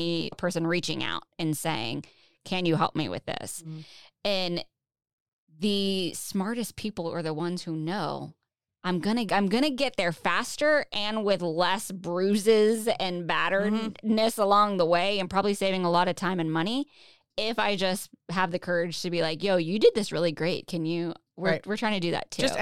me, person reaching out and saying, can you help me with this? Mm-hmm. And the smartest people are the ones who know I'm gonna I'm gonna get there faster and with less bruises and mm-hmm. batteredness mm-hmm. along the way, and probably saving a lot of time and money if I just have the courage to be like, "Yo, you did this really great. Can you?" We're right. we're trying to do that too. Just